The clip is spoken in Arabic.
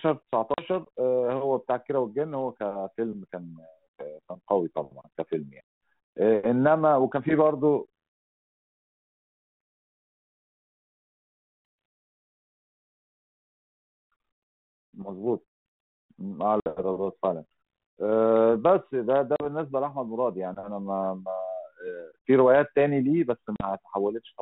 19 هو بتاع كيرة والجن هو كفيلم كان كان قوي طبعا كفيلم يعني آه، انما وكان فيه برضه مظبوط م- اعلى ايرادات فعلا آه، بس ده ده بالنسبه لاحمد مراد يعني انا ما في روايات تاني ليه بس ما تحولتش